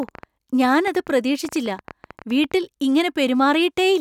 ഞാൻ അത് പ്രതീക്ഷിച്ചില്ല. വീട്ടിൽ ഇങ്ങനെ പെരുമാറിയിട്ടേയില്ല